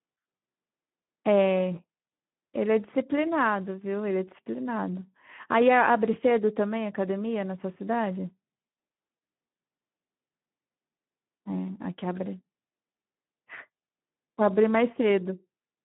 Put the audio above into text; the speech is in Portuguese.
É, ele é disciplinado, viu? Ele é disciplinado. Aí a- abre cedo também, a academia, na sua cidade? É, aqui abre. Abre mais cedo.